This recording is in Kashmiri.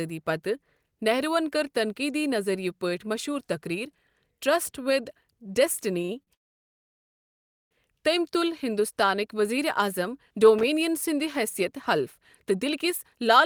آزٲدی پتہٕ، نہرون کٔر تَنقیٖدی نظریہَ پٲٹھۍ مشہوٗر تَقریٖر "ٹشرٹ وٕد ڈسٹنی" تٔمۍ تُل ہندوستانٕک وزیر اعظم ڈومینین سنٛد حیثیت حلف تہٕ دِلہِ کِس لال